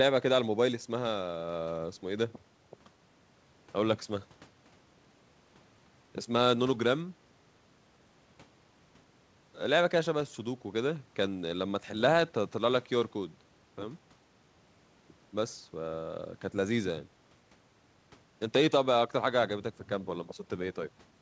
لعبه كده على الموبايل اسمها اسمه ايه ده اقول لك اسمها اسمها نونوجرام لعبه كده شبه السودوكو كده كان لما تحلها تطلع لك كيو ار كود فاهم بس فكانت لذيذه يعني انت ايه طب اكتر حاجه عجبتك في الكامب ولا انبسطت بايه طيب